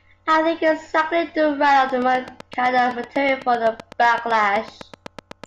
I think it's exactly the right kind of material for a backlash.